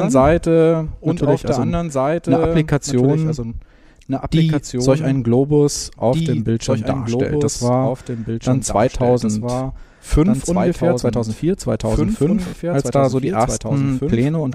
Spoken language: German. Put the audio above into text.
kann. Und auf der anderen Seite natürlich also eine Applikation, die solch einen Globus auf dem Bildschirm darstellt. Das war dann 2005 ungefähr, 2004, 2005, als da so die ersten Pläne und